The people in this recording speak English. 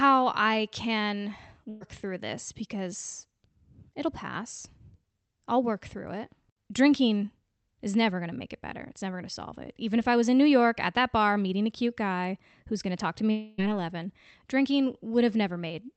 how I can work through this because it'll pass. I'll work through it. Drinking is never going to make it better. It's never going to solve it. Even if I was in New York at that bar meeting a cute guy who's going to talk to me 9 11, drinking would have never made